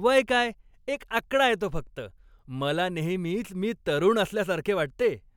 वय काय, एक आकडा आहे तो फक्त. मला नेहमीच मी तरुण असल्यासारखे वाटते.